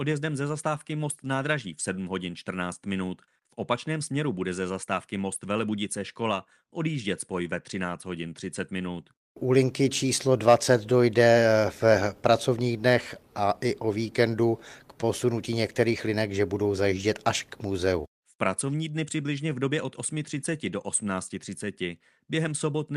odjezdem ze zastávky Most nádraží v 7 hodin 14 minut v opačném směru bude ze zastávky Most Velebudice škola odjíždět spoj ve 13 hodin 30 minut. U linky číslo 20 dojde eh, v pracovních dnech a i o víkendu k posunutí některých linek, že budou zajíždět až k muzeu. Pracovní dny přibližně v době od 8.30 do 18.30, během sobot,